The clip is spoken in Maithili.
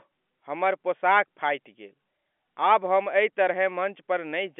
हमर पोशाक फाटि गेल। आब हम एहि तरहेँ मञ्च पर नहि